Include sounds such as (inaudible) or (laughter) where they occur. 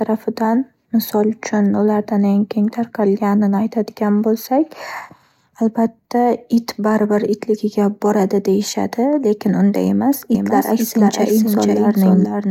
tarafidan. Misol uchun, ulardan eng keng tarqalganini aytadigan bo'lsak, (hesitation) albatta, it baribir itligiga boradi deyishadi. Lekin unday emas. Itlar aksincha, insonlarning